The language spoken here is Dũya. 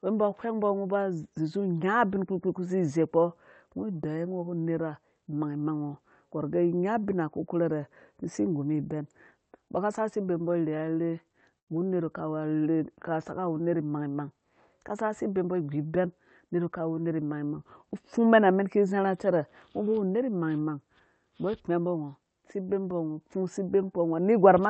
Don mbɔ wheng mbɔ ba zi zu nya bin kpurkpii ku si zei kpo ngɔ deyi ngɔ nerha imangmang gorgɛ nya bina ku korherhɛ mi si gumum ibɛn mbɔ ka saka si bemu mbɔ irherhar nggu nerhwi ka saka wu nerh imangmang kasa si bee mbɔ igu ubɛn nerh wi ka wu nerh imangmang upfung mɛnha mɛn ki zharha cɛrɛr ngɔ ba wu unerh imangmang mbɔ kpɛ mbɔ ngɔ si bemu. mbɔ ngo pfung si bemu ngo nerh gwar ma